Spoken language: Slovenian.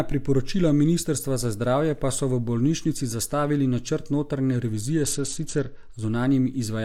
priporočila ministrstva za zdravje pa so v bolnišnici zastavili načrt notranje revizije s sicer zunanjimi